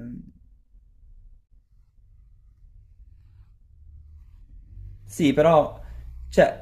Sì, però, cioè,